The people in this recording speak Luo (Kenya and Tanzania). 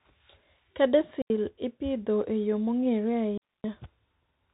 CADASIL ipidho e yo mong'ere ahinya.